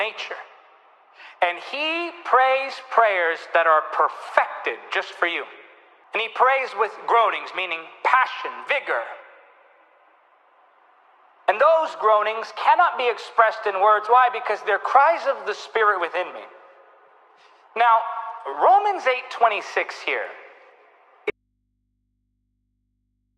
nature. And he prays prayers that are perfected just for you. And he prays with groanings, meaning passion, vigor, and those groanings cannot be expressed in words. Why? Because they're cries of the Spirit within me. Now, Romans 8:26 here